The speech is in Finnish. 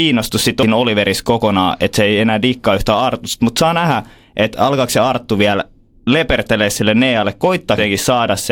kiinnostus sitten siinä Oliverissa kokonaan, että se ei enää dikkaa yhtään Artusta. Mutta saa nähdä, että alkaako se Arttu vielä lepertelee sille Nealle, koittaako kuitenkin saada sen